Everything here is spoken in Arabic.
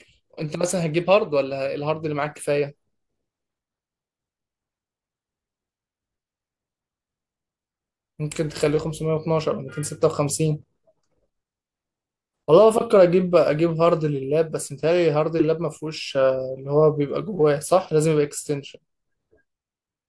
انت مثلا هتجيب هارد ولا الهارد اللي معاك كفايه ممكن تخليه 512 او 256 والله بفكر اجيب اجيب هارد لللاب بس متهيألي هارد اللاب ما فيهوش آه، اللي هو بيبقى جواه صح لازم يبقى اكستنشن